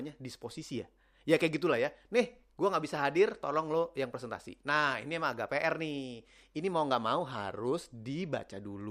namanya disposisi ya ya kayak gitulah ya nih gue nggak bisa hadir, tolong lo yang presentasi. Nah, ini emang agak PR nih. Ini mau nggak mau harus dibaca dulu,